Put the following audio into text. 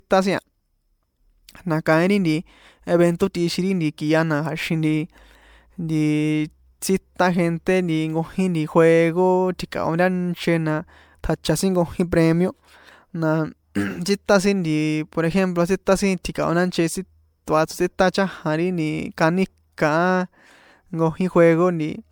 tsítan sin a na kaín ri nti evento tꞌixin ri kia na kja̱xin ntii ntiii tsítan gente nti nkojin juego tji̱kaon ntanche na tjacha sin nkojin premio na tsítan sin por ejemplo tji̱kaon ntanche ri tsítan chajan ri nti kaníkaaá nkojin juego nti